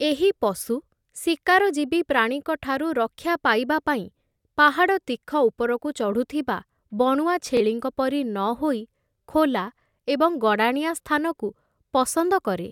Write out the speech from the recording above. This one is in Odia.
ଏହି ପଶୁ, ଶିକାରଜୀବୀ ପ୍ରାଣୀଙ୍କଠାରୁ ରକ୍ଷା ପାଇବାପାଇଁ ପାହାଡ଼ ତୀଖ ଉପରକୁ ଚଢ଼ୁଥିବା ବଣୁଆ ଛେଳିଙ୍କ ପରି ନହୋଇ ଖୋଲା ଏବଂ ଗଡ଼ାଣିଆ ସ୍ଥାନକୁ ପସନ୍ଦ କରେ ।